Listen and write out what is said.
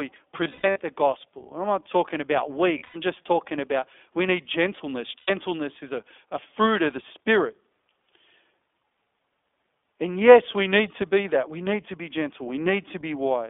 we present the gospel. I'm not talking about weak, I'm just talking about we need gentleness. Gentleness is a, a fruit of the Spirit. And yes, we need to be that. We need to be gentle, we need to be wise.